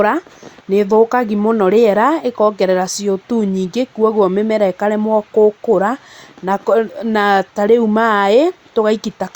nĩ thũkagi mũno rĩera, ĩkongerera CO2 nyingĩ, koguo mĩmera ĩkaremwo kũ kũra, na ko, na ta rĩu maĩ, tũgaikia